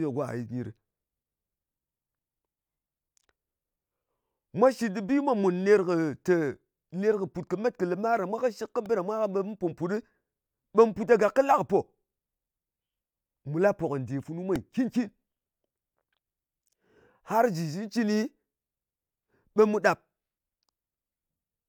kɨ go ɗa gha yɨt nyɨ ɗɨ. Mwa shit bi mwa mùn ner kɨ tè, ner kɨ pùt kɨ̀ met kɨ̀ lɨmar ɗa mwa kɨshɨk, kɨ bɨ ɗa mwa, ɓe mu pò put ɗɨ, ɓe mu put kagàk kɨ la kɨ po. Mù la po kɨ ndè funu mwa nkin-kin. Har shɨ cɨncɨni, ɓe mu ɗap